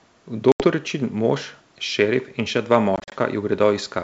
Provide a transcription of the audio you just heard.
Doktoričin mož, šerif in še dva moška ju gredo iskat.